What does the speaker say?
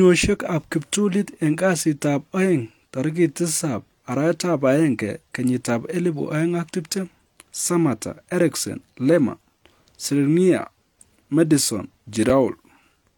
ab kiptulit en kasitab aeng tarigit 07/01/2020: Sammatta, Eriksen, Lemar, Skriniar, Maddison, Giroud